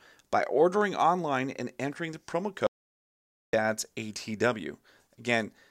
by ordering online and entering the promo code 2DADSATW. Again,